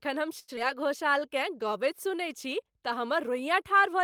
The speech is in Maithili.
हम श्रेया घोषालकेँ गबैत सुनैत छी तँ हमर रोइयाँ ठाढ़ भऽ